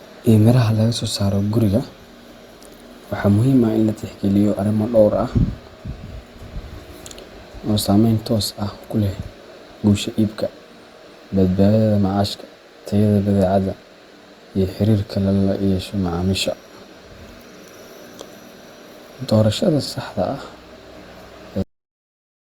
iyo miraha laga soo saaro guriga, waxaa muhiim ah in la tixgeliyo arrimo dhowr ah oo saameyn toos ah ku leh guusha iibka, badbaadada macaashka, tayada badeecada, iyo xiriirka lala yeesho macaamiisha. Doorashada saxda ah ee